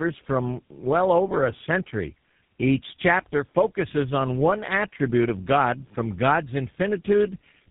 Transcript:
from well over a century. Each chapter focuses on one attribute of God from God's infinitude